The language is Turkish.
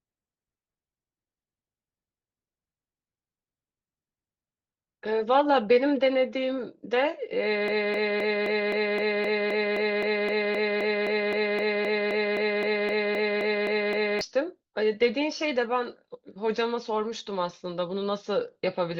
Ee, valla benim denediğimde e, yapabilmiştim. Ee, Dediğin şey de ben hocama sormuştum aslında bunu nasıl yapabiliriz